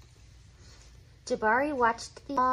Jabari watched the long